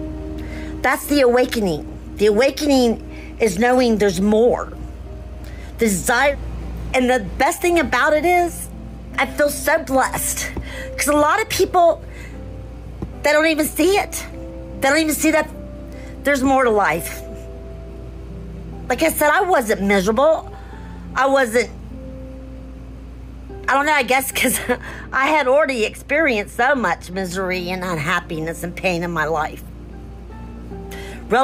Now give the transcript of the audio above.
That's the awakening. The awakening is knowing there's more. The desire, and the best thing about it is, I feel so blessed because a lot of people, they don't even see it. They don't even see that there's more to life. Like I said, I wasn't miserable. I wasn't, I don't know, I guess because I had already experienced so much misery and unhappiness and pain in my life.